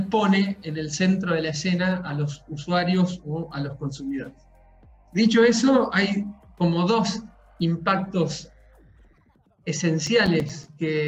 pone en el centro de la escena a los usuarios o a los consumidores. Dicho eso, hay como dos impactos esenciales que